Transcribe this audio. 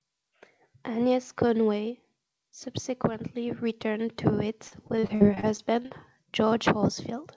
Agnes Conway subsequently returned to it with her husband, George Horsfield.